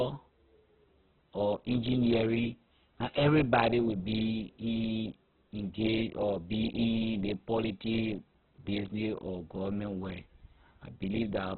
or engineering na everybody will be in engage or be in ley politic business or government work. I believe that